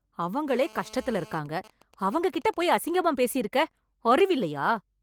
அவங்களே கஷ்டத்துல இருக்காங்க. அவங்க கிட்ட போய் அசிங்கமா பேசி இருக்க, அறிவில்லையா ?